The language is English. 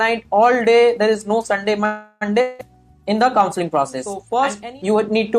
midnight all day there is no sunday monday in the counseling process. So first you would need to